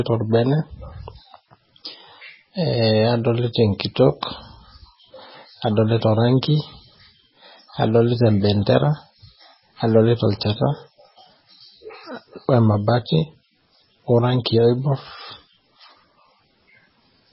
orpayian, adolita enkitok, adolita oranki , adolita empendera , adolita olchata wemabati oranki oibor .